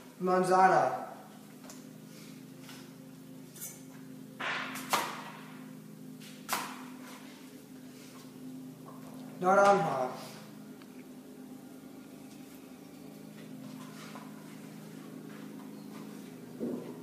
Manzana. Naranja.